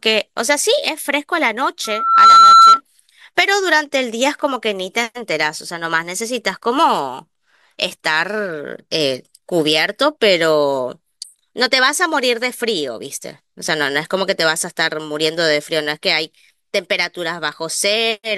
que, o sea, sí, es fresco a la noche, a la noche, pero durante el día es como que ni te enteras, o sea, nomás necesitas como estar eh, cubierto, pero no te vas a morir de frío, ¿viste? O sea, no, no es como que te vas a estar muriendo de frío, no es que hay temperaturas bajo cero,